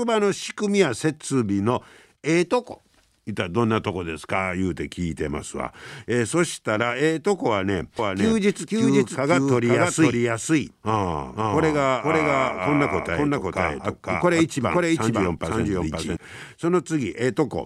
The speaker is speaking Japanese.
場の仕組みや設備のええとこ。いたらどんなとこですか言うて聞いてますわ。えー、そしたら、ええとこはね、休日休暇が取りやすい。あこれがあこんな答えとかあこれ1番34%で1位その次ええー、とこ